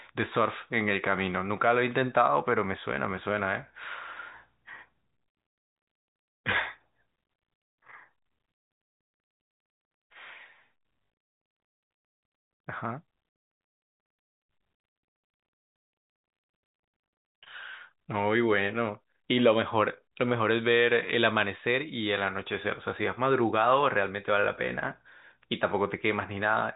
de surf en el camino. Nunca lo he intentado, pero me suena, me suena, ¿eh? Ajá. Muy bueno. Y lo mejor, lo mejor es ver el amanecer y el anochecer. O sea, si vas madrugado, realmente vale la pena. Y tampoco te quemas ni nada.